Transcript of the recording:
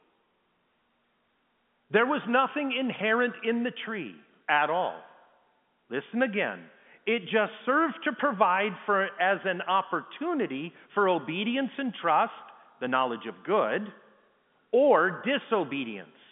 There was nothing inherent in the tree at all. Listen again. It just served to provide for as an opportunity for obedience and trust, the knowledge of good, or disobedience,